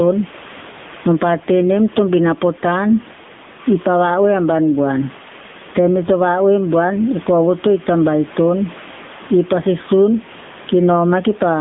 Nam pa teh nem tombina potan, i pa va'oe aban buan. Tem ito va'oe buan kovo to ikta baiton i pasi sun ki noma kipa